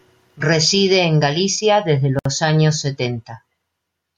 Reside en Galicia desde los años setenta.